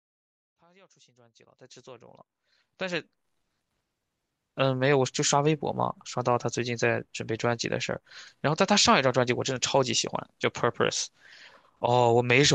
他要出新专辑了，在制作中了，但是。嗯，没有，我就刷微博嘛，刷到他最近在准备专辑的事儿，然后但他上一张专辑我真的超级喜欢，叫《Purpose》。哦，我每首